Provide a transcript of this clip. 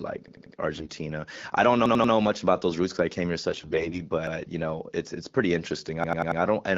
like Argentina. I don't know much about those roots because I came here such a baby, but you know, it's it's pretty interesting. I don't and